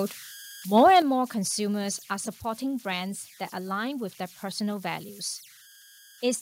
More and more consumers are supporting brands that align with their personal values. It's